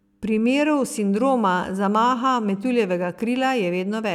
Primerov sindroma zamaha metuljevega krila je vedno